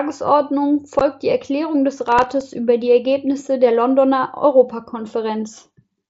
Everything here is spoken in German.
Tagesordnung folgt die Erklärung des Rates über die Ergebnisse der Londoner Europa-Konferenz.